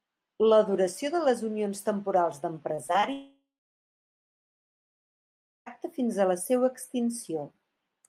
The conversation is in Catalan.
La duració de les unions temporals d'empresaris contracte fins a la seua extinció.